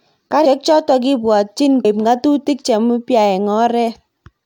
Garishek chotok kipwotchin koip ng'atutik cheumpya eng oret